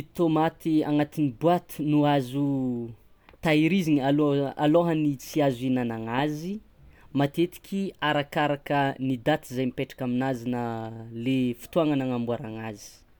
tômaty agnatin'ny boite no azo tahirizigny alao- alaohan'ny tsy azo inanagna azy, matetiky arakaraka ny daty zay mipaitraka aminazy na le fotoagna nagnamboaragna azy.